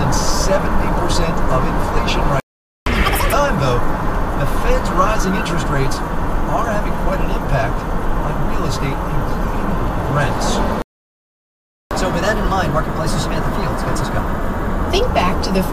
than 70% of inflation right now. At the same time, though, the Fed's rising interest rates are having quite an impact on real estate, including rents. So, with that in mind, Marketplace's Samantha Fields gets us going. Think back to the